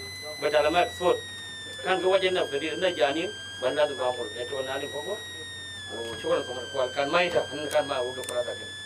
ba ta lama sot kan ga wajen na fadir na jani banda da ba mu ne to na ni koko o cokal kuma ko kan mai ta kan mai wo ga fara ta